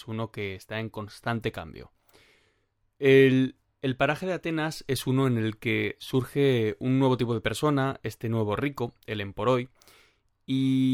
uno que está en constante cambio. El, el paraje de Atenas es uno en el que surge un nuevo tipo de persona, este nuevo rico, el emporoi, y